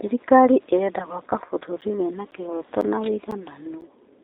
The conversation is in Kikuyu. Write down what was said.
Thirikari ĩrenda gwaka bũrũri wĩna kĩhooto na ũigananu.